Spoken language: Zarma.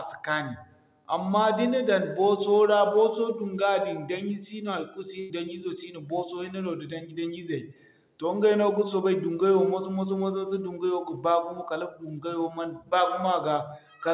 si kaani. Amma da ni na daŋ booso ra, booso duŋga din, daŋji siino daŋjizo siino booso hinne no da daŋji-daŋjizey. Toh ŋgay no ga dungayo moso-moso moso-moso da duŋgayo ga baa gumo kala duŋgayo ma baa gumo a ga